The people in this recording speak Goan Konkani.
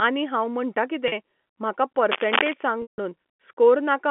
आनी हांव म्हणटा कितें म्हाका पसंर्टेज सांग म्हुणून, स्कोर नाका